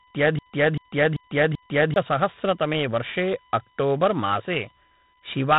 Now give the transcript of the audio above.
सप्तत्यधिकषड्शतोत्तरैकसहस्रतमे वर्षे अक्टोबर्मासे, शिवाजी